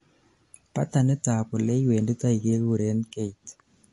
patternit ab oleiwenditoi keguren gait